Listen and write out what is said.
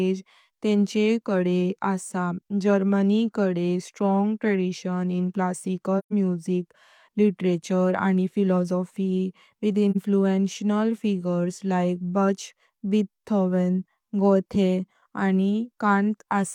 तेंचे कडे असा। जर्मनी कडे strong tradition in classical music, literature, आणि philosophy, with influential figures like Bach, Beethoven, Goethe, आणि कॅंट